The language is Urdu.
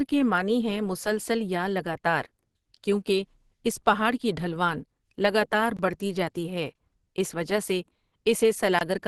کے معنی ہیں مسلسل یا لگاتار کیوںکہ اس پہاڑ کی ڈھلوان لگاتار بڑھتی جاتی ہے اس وجہ سے اسے سلاگر